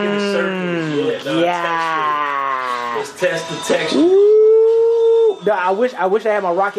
Mm, yeah test detection. Ooh, I wish I wish I had my rocket